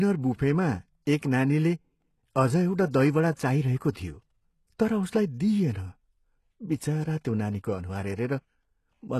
बुफेमा एक नानीले अझ एउटा दही वडा चाहिरहेको थियो तर उसलाई दिइएन। बिचरा त्यो नानीको अनुहार हेरेर